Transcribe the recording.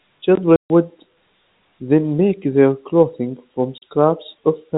Children would then make their clothing from scraps of